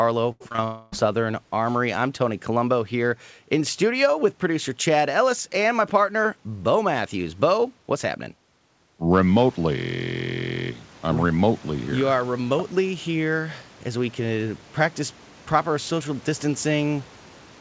Tarlow from Southern Armory. I'm Tony Colombo here in studio with producer Chad Ellis and my partner, Bo Matthews. Bo, what's happening? Remotely. I'm remotely here. You are remotely here as we can uh, practice proper social distancing